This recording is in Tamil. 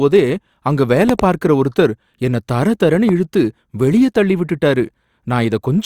அங்க வேல பார்க்கற ஒருத்தர் என்ன தர தரனு இழுத்து வெளிய தள்ளி விட்டுட்டாரு, நான் இத